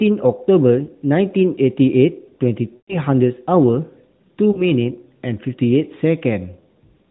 October nineteen eighty eight twenty three hours two fifty minute eight Second